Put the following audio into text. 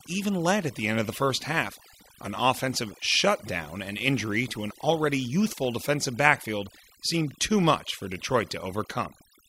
even led at the end of the first half. An offensive shutdown and injury to an already youthful defensive backfield seemed too much for Detroit to overcome.